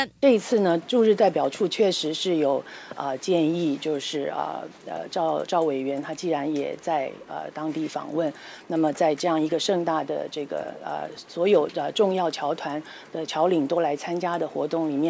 这一次呢，驻日代表处确实是有建议，就是呃呃赵赵委员他既然也在呃当地访问，那么在这样一个盛大的这个。呃，所有的重要侨团的侨领都来参加的活动里面，